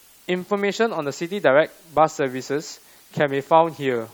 information on the City Direct bus services can be found here